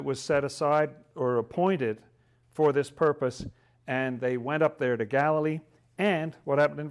was set aside or appointed for this purpose, and they went up there to Galilee. And what happened in